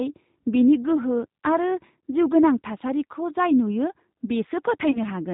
बेनि गोहो आरो जिउगोनां थासारिखौ जाय नुयो बेसो फोथायनो हागोन!